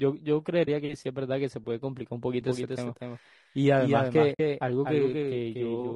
yo, yo creería que sí es verdad que se puede complicar un poquito ese tema. Y además que algo que, que yo